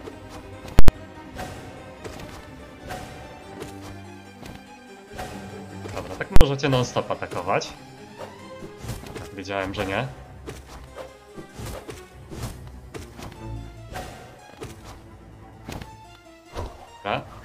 Dobra, tak możecie non-stop atakować. Wiedziałem, że nie.